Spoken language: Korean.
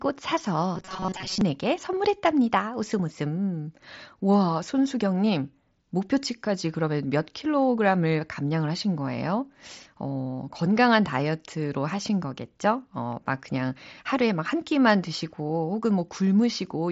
꽃 사서 저 자신에게 선물했답니다. 웃음 웃음. 와, 손수경님. 목표치까지 그러면 몇 킬로그램을 감량을 하신 거예요? 어, 건강한 다이어트로 하신 거겠죠? 어, 막 그냥 하루에 막 한 끼만 드시고 혹은 뭐 굶으시고